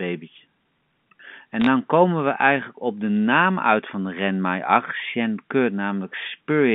babytje. En dan komen we eigenlijk op de naam uit van de Renmai Ach Shen namelijk Spirit